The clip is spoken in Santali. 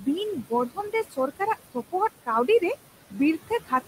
ᱵᱤᱱᱜᱚᱲᱦᱚᱱ ᱨᱮ ᱥᱚᱨᱠᱟᱨᱟᱜ ᱥᱚᱯᱚᱦᱚᱫ ᱜᱟᱹᱣᱰᱤ ᱨᱮ ᱵᱤᱨᱛᱷᱟᱹ